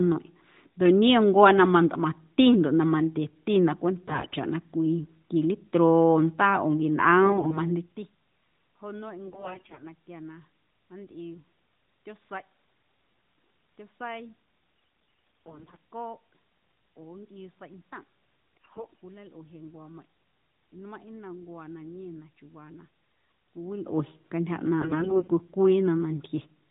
nmeiⁿꞌ ndoꞌ niom ncuaa na mantꞌmaⁿti ndoꞌ na mandyeti na cwentaaꞌ chaꞌ na cwii qui litro ndaa oo nquinꞌoom oo majndyeti joꞌ nmeiⁿꞌ ncuaa chaꞌ na quia na nntꞌiuu tyooꞌseiꞌ, tyooꞌseii oo ntjaaꞌcooꞌ oo nntꞌiuu seiꞌntomꞌ joꞌ cwileilꞌue jeꞌ ncuaameiⁿꞌ nmeiⁿꞌ nnom ncuaa na niom na chiuuwaa na cwiwilꞌue cantyja ꞌnaaⁿꞌ na nluii cwii cwii nnom nantquie.